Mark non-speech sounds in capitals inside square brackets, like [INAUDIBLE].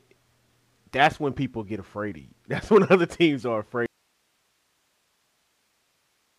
that's when people get afraid of you. [LAUGHS] That's when other teams are afraid you